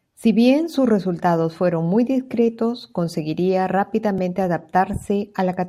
Si bien sus resultados fueron muy discretos, conseguiría rápidamente adaptarse a la